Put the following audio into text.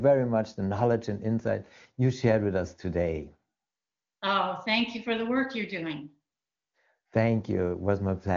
very much the knowledge and insight you shared with us today. Oh, thank you for the work you're doing. Thank you. It was my